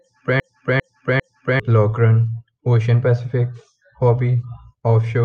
BlauGrun, Ocean Pacific, Hobie, Off Shore,